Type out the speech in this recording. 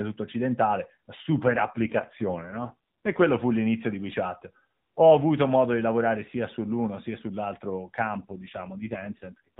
tutto occidentale, super applicazione, no? E quello fu l'inizio di WeChat ho avuto modo di lavorare sia sull'uno sia sull'altro campo, diciamo, di Tencent, che